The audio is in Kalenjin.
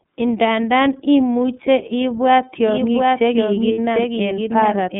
Ndadan imuche ipwat tiakyik che kokinam en paratet